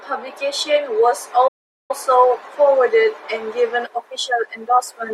publication was also foreworded and given official endorsement